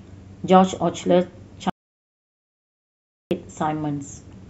George Oehlers Chan Keith Simmons